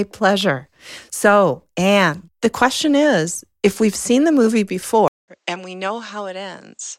pleasure. So, An, the question is if we've seen the movie before and we know how it ends,